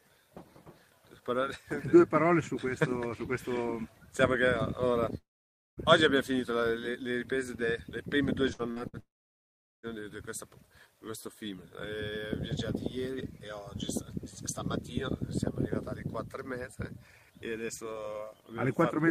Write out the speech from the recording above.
Due parole, su questo, su questo cioè perché, allora, Oggi abbiamo finito la, le, le, riprese delle prime due giornate produzione di, di, questa, di, questo film. Eh, viaggiati ieri e oggi, stamattina, siamo arrivati alle 4 e mezza e adesso... Alle 4 mesi